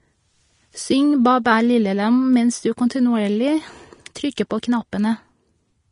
Syng "Bæ bæ lille lam" mens du kontinuerlig trykker på knappene.